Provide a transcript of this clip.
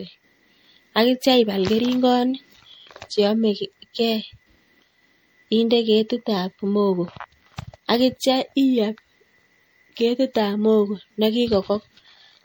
akitcha ibal keringonik cheyamegei inde ketit ap muhogo akitcha ial ketit ap muhogo nekikokony,